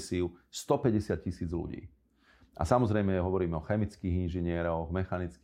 profesiu 150 tisíc ľudí. A samozrejme hovoríme o chemických inžinieroch, mechanických